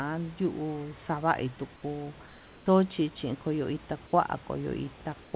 yuu xa'a xavai tuku xochi yuu chuchain takua kuyo ita